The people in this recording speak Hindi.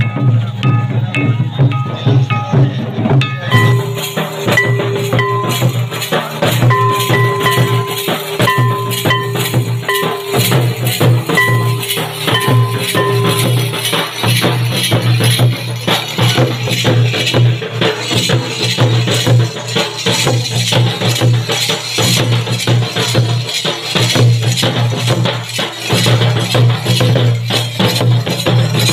Thank you.